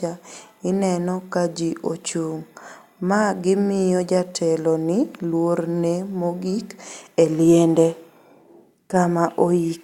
ineno ka jii ochung'.Ma gimio jateloni luorne mogik e liende kama oikie